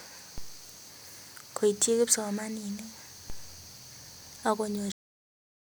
koityi kipsomaninik ako nyorchingee